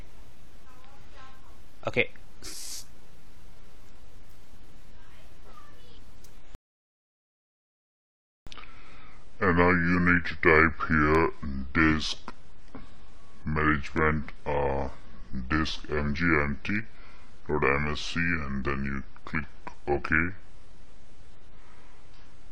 okay and now you need to type here disk management uh, disk mgmt.msc and then you click ok